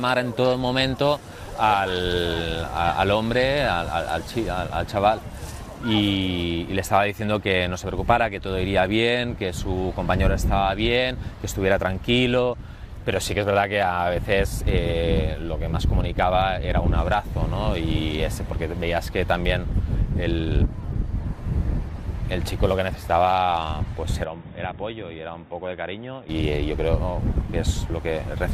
en todo momento al, hombre, al, chaval. Y, le estaba diciendo que no se preocupara, que todo iría bien, que su compañero estaba bien, que estuviera tranquilo, pero sí que es verdad que a veces eh, lo que más comunicaba era un abrazo, ¿no? Y ese, porque veías que también el el chico lo que necesitaba pues era, apoyo y era un poco de cariño y eh, yo creo que es lo que